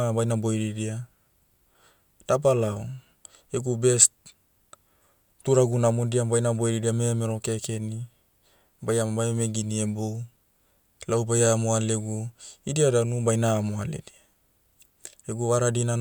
baina boiridia, dabalao, egu best, turagu namodia baina boiridia memero kekeni, baiama baiame gini hebou, lau baiea moalegu, idia danu baina hamoaledia. Egu vara